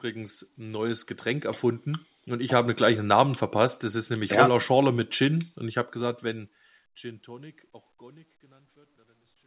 übrigens ein neues Getränk erfunden. Und ich habe gleich einen Namen verpasst. Das ist nämlich ja. Roller Schorle mit Gin. Und ich habe gesagt, wenn Gin Tonic auch Gonic genannt wird, na dann ist Gin